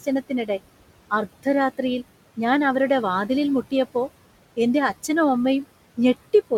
സന്ദർശനത്തിനിടെ അർദ്ധരാത്രിയിൽ ഞാൻ അവരുടെ വാതിലിൽ മുട്ടിയപ്പോ എന്‍റെ അച്ഛനും, അമ്മയും ഞെട്ടിപ്പോയി.